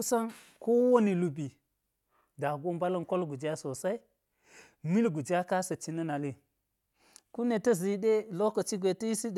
kusan kowoni lubi da go mbala̱n kol guja sosai, mil guja ka̱n asa̱ ci na̱ nali kume ta zi yi ɗe lokoci gwe ta̱ yisi